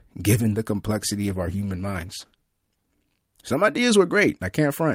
given the complexity of our human minds. Some ideas were great, I can't front.